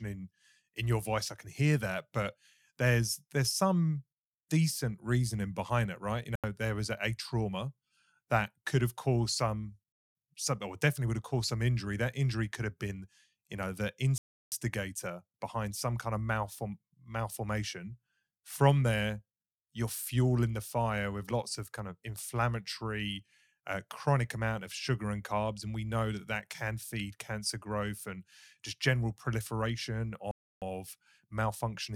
in in your voice. I can hear that, but there's there's some decent reasoning behind it, right? You know, there was a, a trauma that could have caused some some or definitely would have caused some injury. That injury could have been, you know, the instigator behind some kind of malform malformation. From there, you're fueling the fire with lots of kind of inflammatory chronic amount of sugar and carbs. And we know that that can feed cancer growth and just general proliferation of malfunctioning